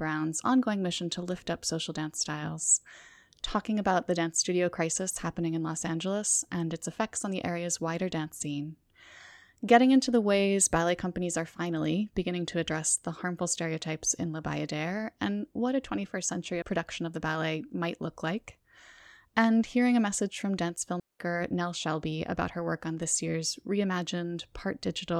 Brown's ongoing mission to lift up social dance styles, talking about the dance studio crisis happening in Los Angeles and its effects on the area's wider dance scene. Getting into the ways ballet companies are finally beginning to address the harmful stereotypes in La Bayadere and what a 21st century production of the ballet might look like, and hearing a message from dance filmmaker Nel Shelby about her work on this year's reimagined part digital